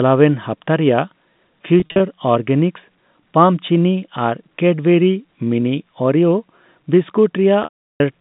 ᱪᱟᱞᱟᱣᱮᱱ ᱦᱟᱯᱛᱟ ᱨᱮᱭᱟᱜ ᱯᱷᱤᱭᱩᱪᱟᱨ ᱚᱨᱜᱮᱱᱤᱠᱥ ᱯᱟᱢ ᱪᱤᱱᱤ ᱟᱨ ᱪᱮᱰᱵᱮᱨᱤ ᱢᱤᱱᱤ ᱳᱨᱮᱭᱳ ᱵᱤᱥᱠᱩᱴ ᱨᱮᱭᱟᱜ ᱚᱨᱰᱟᱨᱴᱟᱜ